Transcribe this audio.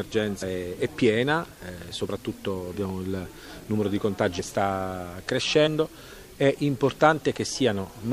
l'emergenza è, è, piena, eh, soprattutto abbiamo il numero di contagi sta crescendo, è importante che siano